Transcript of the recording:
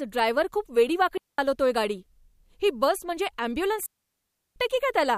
Driver खूप वेडीवाकडी चालवतोय गाडी. ही बस म्हणजे ॲम्ब्युलन्स वाटतंय की काय त्याला?